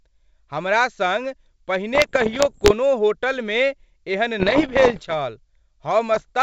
हमरा सङ्ग पहिने कहियो कोनो होटलमे एहन नहि भेल छल। हम